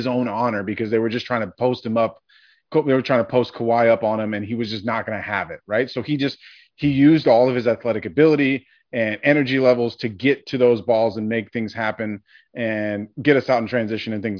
own honor, because they were just trying to post him up. They were trying to post Kawhi up on him, and he was just not going to have it. Right, so he just he used all of his athletic ability and energy levels to get to those balls and make things happen and get us out in transition and things